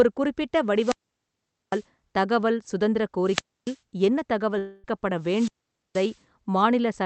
ஒரு குறிப்பிட்ட தகவல் சுதந்திர என்ன தகவல் சேர்க்கப்பட மாநில